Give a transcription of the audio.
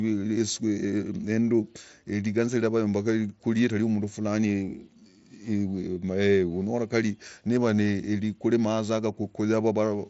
inndu iriganisa lla ryayumbaka kuryita ryumundu fulani eeh onyora kari niva nikari amazaga kuyava